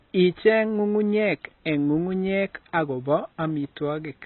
Icheeng' ng'ung'unyek eng' ng'ung'unyek agobo amitwogik.